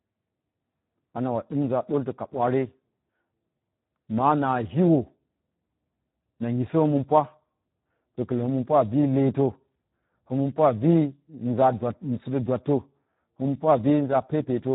anawa ɗɨm nza dottə ka ɓwaara mana yhiwə na nyisə həmɨn pwa səkɨlə həmɨn pwa ari həmɨnpwa ari auna dwa dwa tə hə mɨnpwa vi nza pepetə